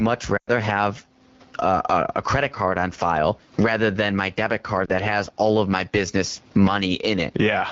much rather have a, a credit card on file rather than my debit card that has all of my business money in it. Yeah.